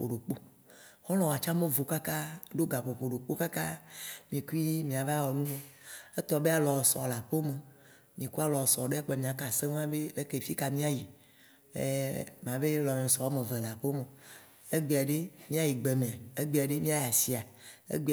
ɖekpo, xɔlɔ̃ wòa tsã me vo kaka ɖo gaƒoƒo ɖekpo kaka mì kui mìa va wɔ nuwã. Etɔ be alɔwosɔ le aƒeme, mì ku alowosɔ ɖe kpoe aka aseŋ abe, leke fika míayi? Ma be lɔnyesɔ woame eve le aƒeme egbea ɖe mìayi gbemea? egbea ɖe mìayi asia? egbea